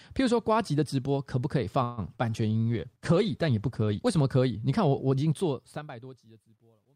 譬如说，瓜集的直播可不可以放版权音乐？可以，但也不可以。为什么可以？你看我我已经做三百多集的直播了，我每次都有